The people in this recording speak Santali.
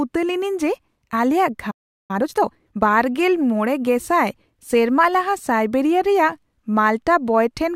ᱩᱛᱟᱹᱨ ᱞᱤᱱᱟᱹᱧ ᱡᱮ ᱟᱞᱮᱭᱟᱜ ᱜᱷᱟᱸᱨᱚᱧᱡᱽ ᱫᱚ ᱒᱕᱐᱐᱐ ᱥᱮᱨᱢᱟ ᱞᱟᱦᱟ ᱥᱟᱭᱵᱮᱨᱤᱭᱟᱨ ᱨᱮᱭᱟᱜ ᱢᱟᱞᱴᱟ ᱵᱚᱭ ᱴᱷᱮᱱ